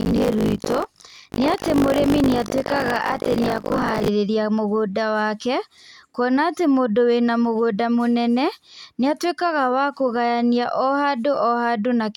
ruitũ nĩ atĩ mũrĩmi nĩatuĩkaga atĩ nĩekũharĩrĩria mũgũnda wake, kũona atĩ mũndũ wĩna mũgũnda mũnene, nĩ atuĩkaga wa kũgayania o handũ o handũ na